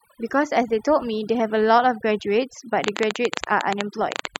because as they told me they have a lot of graduates but the graduates are unemployed